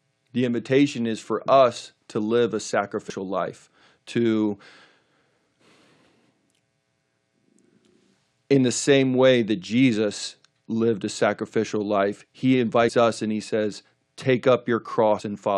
the invitation is for us to live a sacrificial life, to, in the same way that Jesus lived a sacrificial life, he invites us and he says, Take up your cross and follow